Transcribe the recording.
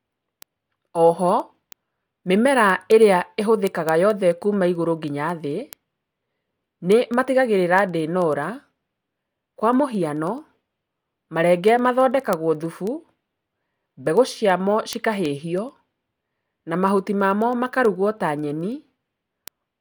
O ho mĩmera ĩrĩa ĩhũthĩkaga yothe kuma igũrũnginya thĩ nĩmatigagĩrĩra atĩ ndĩnora. Kwa mũhiano marenge mathondekagwo thubu, mbegũ cia cio cikahĩhio na mahuti mamo makarugwo ta nyeni,